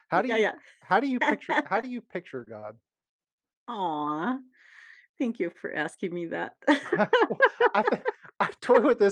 how do you yeah, yeah. how do you picture how do you picture God? Aw, thank you for asking me that. I, I toy with this